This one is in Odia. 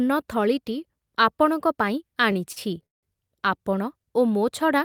ଥଳିଟି, ଆପଣଙ୍କ ପାଇଁ ଆଣିଛି, ଆପଣ, ଓ ମୋ ଛଡ଼ା,